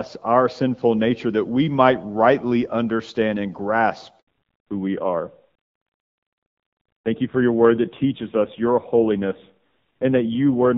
our sinful nature that we might rightly understand and grasp who we are. Thank you for your word that teaches us your holiness and that you were